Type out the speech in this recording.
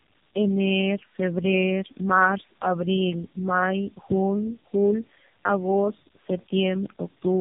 Ener febrer mars abril may jun jul agost septiem octubr